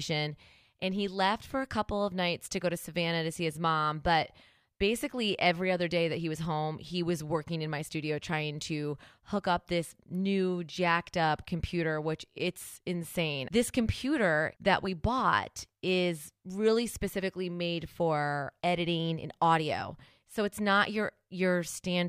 vacation and he left for a couple of nights to go to Savannah to see his mom, but basically every other day that he was home, he was working in my studio trying to hook up this new jacked up computer, which it's insane. This computer that we bought is really specifically made for editing and audio. So it's not your your standard